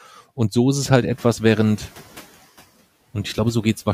Und so ist es halt etwas, während, und ich glaube, so geht es